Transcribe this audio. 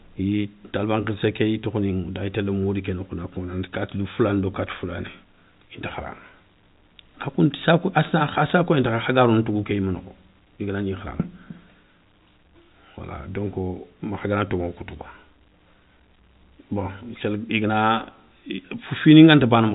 iy taliban khirssé ké ya téli ayi tokhoni ŋoutou ay télé modi nokhou na koŋada nanti kati foulani do kati foulané inta kharaŋa. Kha kounta sakou a sakoyé nta khay khaga rono tougou ké yimé nokho i ganagni kharaŋa. Donko ma khagana toŋo kou touga bon séli, igana i fini nganta baana